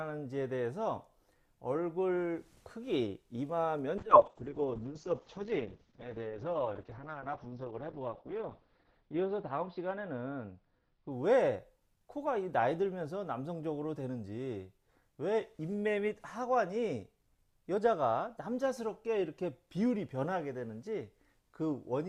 변하는지에 대해서 얼굴 크기, 이마 면적, 그리고 눈썹 처짐에 대해서 이렇게 하나하나 분석을 해 보았고요. 이어서 다음 시간에는 그 왜 코가 이 나이 들면서 남성적으로 되는지, 왜 인매 및 하관이 여자가 남자스럽게 이렇게 비율이 변하게 되는지 그